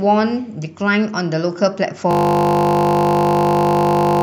won declined on the local platform